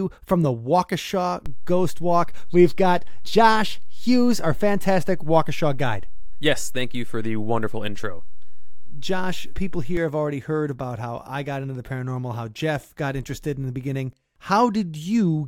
from the Waukesha Ghost Walk. We've got Josh Hughes, our fantastic Waukesha guide. Yes, thank you for the wonderful intro. Josh, people here have already heard about how I got into the paranormal, how Jeff got interested in the beginning. How did you